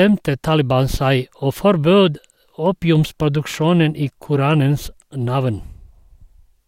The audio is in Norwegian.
Taliban seg, og forbød opiumsproduksjonen i koranens navn.